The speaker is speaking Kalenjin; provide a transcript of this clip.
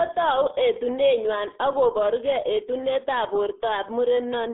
kotou etunenywa ak koborukei etunet ab borto ab murenondit.